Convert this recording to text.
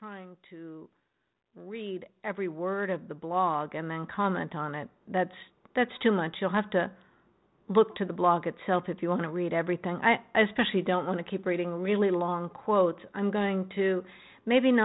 trying to read every word of the blog and then comment on it. That's that's too much. You'll have to look to the blog itself if you want to read everything. I, I especially don't want to keep reading really long quotes. I'm going to maybe